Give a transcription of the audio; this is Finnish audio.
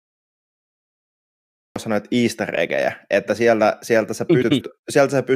voisi sanoa, että easter eggejä, että siellä, sieltä, sä mhm. pystyt, mm-hmm. sieltä sä